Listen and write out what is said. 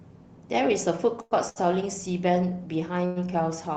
There IS A Food Court Selling Xi Ban behind Cal's